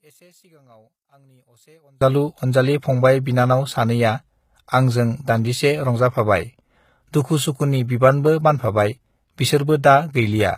एसे सिगाङाव आंनि असे अनजालु अनजालि फंबाय बिनानाव सानैया आंजों दान्दिसे रंजाफाबाय दुखुसुखुनि बिबानबो बानफाबाय बिसोरबो दा गैलिया